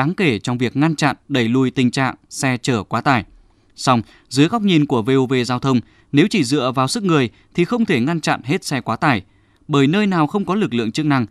đáng kể trong việc ngăn chặn đẩy lùi tình trạng xe chở quá tải. Song, dưới góc nhìn của VOV Giao thông, nếu chỉ dựa vào sức người thì không thể ngăn chặn hết xe quá tải, bởi nơi nào không có lực lượng chức năng